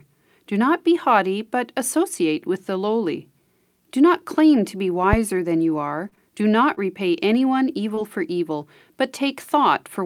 Do not be haughty, but associate with the lowly. Do not claim to be wiser than you are. Do not repay anyone evil for evil, but take thought for